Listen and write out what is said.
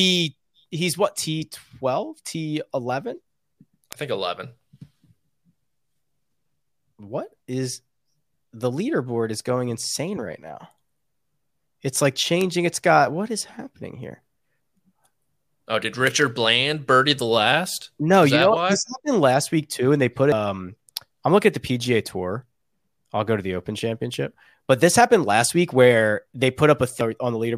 be he's what T twelve, T eleven? I think eleven. What is the leaderboard is going insane right now. It's like changing. It's got what is happening here? Oh, did Richard Bland birdie the last? No, is you know this happened last week too, and they put Um, I'm looking at the PGA Tour. I'll go to the Open Championship, but this happened last week where they put up a thing the on the leaderboard